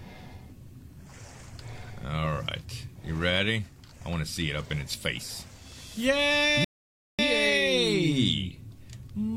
You ready? I want to see it up in its face. Yay! Yay!